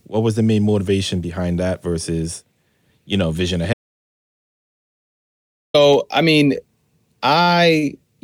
what was the main motivation behind that versus, you know, vision ahead? So, I mean, I